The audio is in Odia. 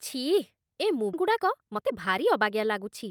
ଛିଃ! ଏ ମୁଭିର ସିନ୍‌ଗୁଡ଼ାକ ମତେ ଭାରି ଅବାଗିଆ ଲାଗୁଛି ।